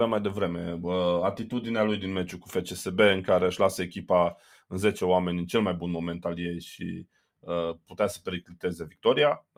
mai devreme, atitudinea lui din meciul cu FCSB, în care își lasă echipa în 10 oameni în cel mai bun moment al ei și uh, putea să pericliteze victoria,